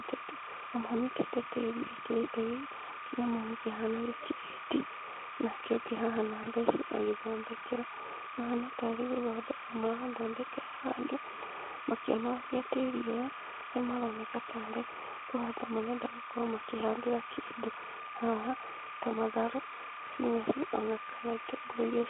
atatũ, ũmwe anyitĩte tĩri ekĩrĩte kĩnyamũ-inĩ kĩhana gĩkirĩti, nake ũngĩ haha na theci agĩthondekera. Mahana tarĩ gũthondeka marathondekera handũ, makĩonoragia tĩri ũyũ na maroneka tarĩ kũhanda marenda gũkorwo makĩhandĩra kĩndũ. Haha ta matharũ, spinach ona kana itũngũrũ iria